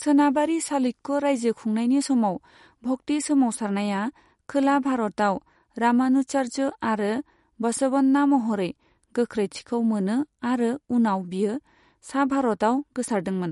सोनाबारि चालुक्य रायजो खुंनायनि समाव भक्ति सोमावसारनाया खोला भारतआव रामानुजाचार्य आरो बसवन्ना महरै गोख्रैथिखौ मोनो आरो उनाव बेयो सा भारतआव गोसारदोंमोन।